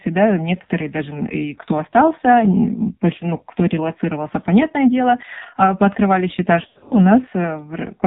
да, некоторые даже и кто остался, больше, ну, кто релацировался, понятное дело, а, пооткрывали счета, что у нас,